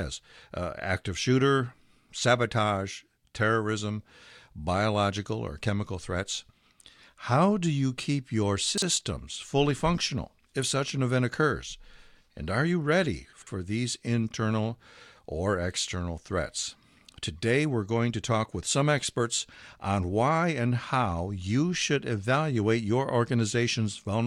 as uh, active shooter, sabotage, terrorism, biological or chemical threats. How do you keep your systems fully functional if such an event occurs? And are you ready for these internal or external threats? Today, we're going to talk with some experts on why and how you should evaluate your organization's